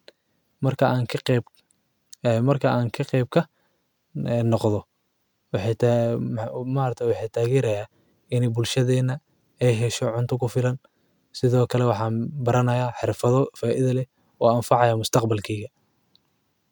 Marka aan ka qayb- ee marka aan ka qayb ka noqdo, waxay taag, maanta waxay taageereeya in bulshadeena ay hesho cunto ku filan sidoo kale waxaan baranaya xirfado fay'dele waa an faciyo mustaqbalkiga.